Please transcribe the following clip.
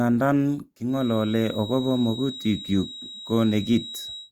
Ingandan kingolole okobo mokutik kyuk ko nekit."